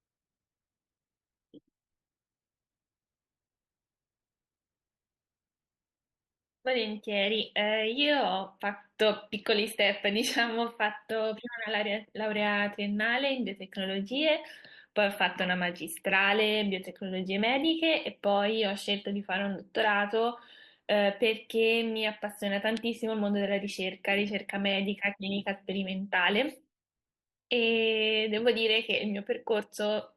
Volentieri, Eh, io ho fatto piccoli step, diciamo, ho fatto prima una laurea, laurea triennale in biotecnologie, poi ho fatto una magistrale in biotecnologie mediche e poi ho scelto di fare un dottorato eh, perché mi appassiona tantissimo il mondo della ricerca, ricerca medica, clinica sperimentale. E devo dire che il mio percorso